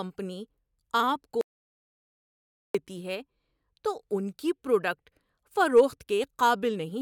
company آپ کو دیتی ہے تو ان کی پروڈکٹ فروخت کے قابل نہیں